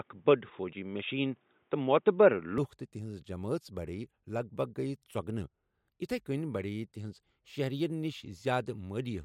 اَکھ بٔڑ فوجی مِشیٖن تہٕ معتبر لُکھ تہٕ تِہِنٛزٕ جمٲعژ بَڑییہِ لگ بگ گٔیہٕ ژۄگنہٕ، یِتھیہ کٔنہِ بڈییہ تِہنز شہرِین نِش زیادٕ مٲلییہ